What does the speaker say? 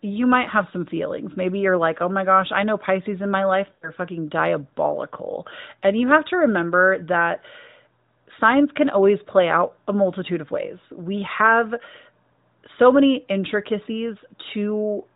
you might have some feelings. Maybe you're like, oh my gosh, I know Pisces in my life fucking diabolical. And you have to remember that signs can always play out a multitude of ways. We have so many intricacies to